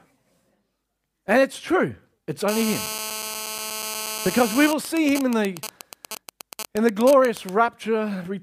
And it's true, it's only him. Because we will see him in the in the glorious rapture,